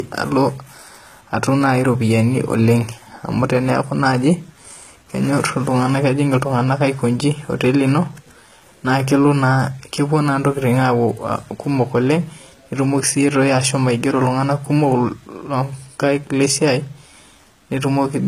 naaji alo atum eropiani oleng amu teneku naaji kejig iltung'ana aikoji oteli eno naa kepuo naa entokitin aaku kumok oleng nitumoki ashomo aigero iltung'ana kumok loo nkaik lee siai netumoki biashara ashomo